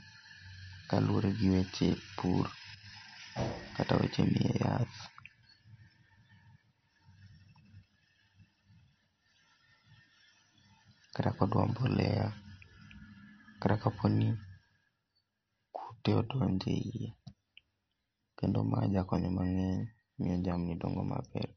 kaluore gi weche pur kata weche mii yath, kata kodwa mbolea kata kaponi kute odonje iye kendo ma nya konyo mang'eny miyo jamni dongo maber